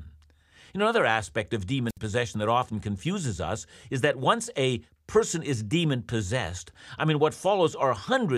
Another aspect of demon possession that often confuses us is that once a person is demon possessed, I mean, what follows are hundreds